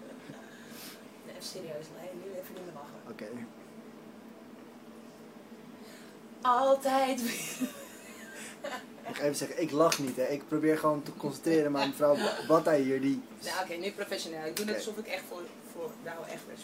Nee, serieus, nee, nu even niet meer lachen. Oké altijd weer. Ik ga even zeggen, ik lach niet. Hè. Ik probeer gewoon te concentreren, maar mevrouw Batta hier die... Nou oké, okay, nu professioneel. Ik doe net alsof ik echt voor, voor nou echt best